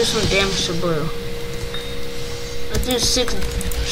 some damage to blue do 6%